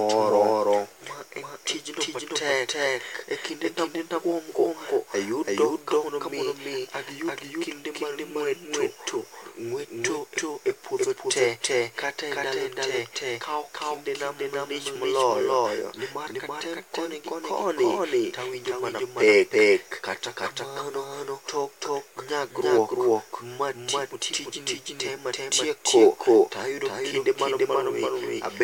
moro ma en tijno matek.E kindena mokuongo' ayudo ka mondo mi ayud kinde mag ng'weto, ngweto e puotho te kata e ndalo te akawo kindema malich moloyo nimar katem koni gi koni to awinjo mana pek kata kamano tok nyagruok matieko tijni te matieko to ayudo kinde moro ma